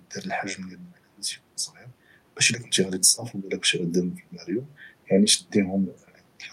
دير الحاج الملابس يكون ماشي الا كنت غادي تصافى اولا غادي ديرهم في الماريو غاتديهم